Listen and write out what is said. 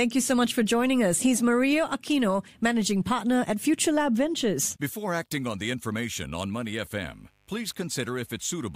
Thank you so much for joining us. He's Mario Aquino, managing partner at Future Lab Ventures. Before acting on the information on Money FM, please consider if it's suitable